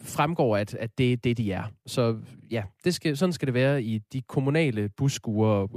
fremgår, at, at det er det, de er. Så ja, det skal, sådan skal det være i de kommunale busskuer